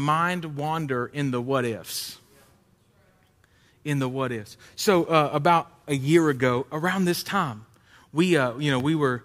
mind wander in the what ifs. In the what ifs. So, uh, about a year ago, around this time, we, uh, you know, we were